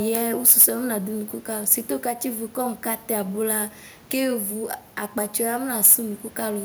ʋsʋsʋɛafɔnadʋ ʋnʋkʋ kalʋ sʋitʋ keuvkɔm katsitɛ abʋla kevʋ akpatsɔɛ afɔnasʋ ʋnʋkʋ kalʋ